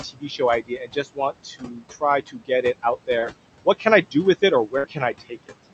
TV show idea and just want to try to get it out there. What can I do with it or where can I take it?